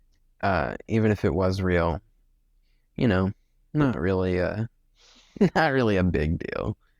uh, even if it was real, you know, not really a not really a big deal,